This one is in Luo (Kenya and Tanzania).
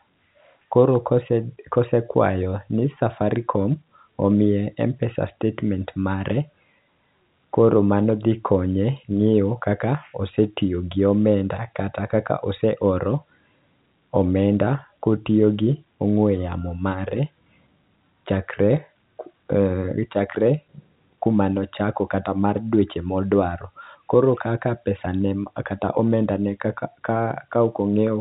.Koro kose kosekwayo ni safarikom omiye mpesa statement mare koro mano dhi konye ng'eyo kaka oseiyo gomenda kata kaaka oseoro omde kotiyo gong'we yamo mare chakre chakre kuma nochako kata mar weche modwaro. Koro kaka pesa ne kata omenda ne ka ok ongeyo